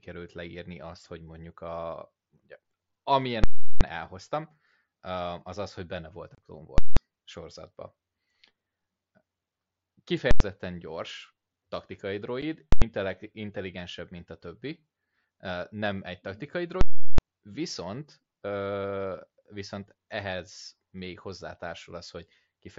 sikerült leírni azt, hogy mondjuk a amilyen elhoztam, az az, hogy benne volt a Clone Wars sorozatban kifejezetten gyors taktikai droid, intelligensebb, mint a többi, nem egy taktikai droid, viszont, viszont ehhez még hozzátársul az, hogy